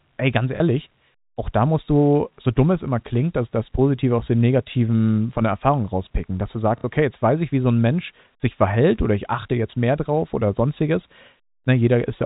ey, ganz ehrlich, auch da musst du, so dumm es immer klingt, dass das Positive aus dem Negativen von der Erfahrung rauspicken, dass du sagst, okay, jetzt weiß ich, wie so ein Mensch sich verhält oder ich achte jetzt mehr drauf oder sonstiges. Ne, jeder ist ja